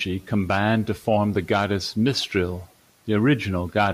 combined to form the goddess Mystryl, the original goddess